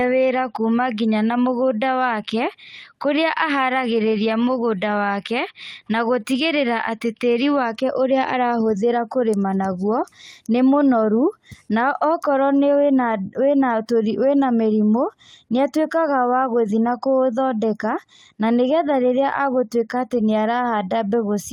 kuma nginya na mũgũnda wake kũrĩa aharagĩrĩria mũgũnda wake, na gũtigĩrĩra atĩ tĩri wake ũrĩa arahũthĩra kũrĩma naguo, nĩ mũnoru na okorwo ũrĩ na mĩrĩmũ, nĩ atuikaga wa gũthiĩ na gũthondeka na nĩgetha rĩrĩa, agũtũĩka atĩ nĩarahanda mbegũ